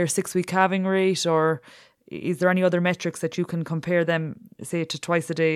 six week calving rate, or is there any other metrics that you can compare them, say, to twice a day